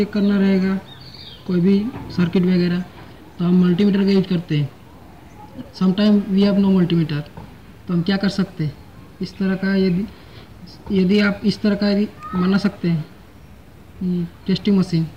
check करना रहेगा कोई भी सर्किट वगैरह तो हम मल्टीमीटर का यूज करते हैं sometime we have no multimeter तो हम क्या कर सकते हैं इस तरह का यदि यदि आप इस तरह का यदि बना सकते हैं टेस्टिंग हम्म, मशीन